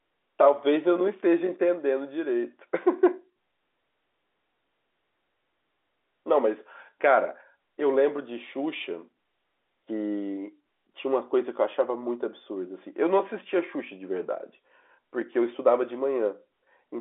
Talvez eu não esteja entendendo direito. Não, mas, cara, eu lembro de Xuxa. que tinha uma coisa que eu achava muito absurda, assim. Eu não assistia Xuxa de verdade, porque eu estudava de manhã.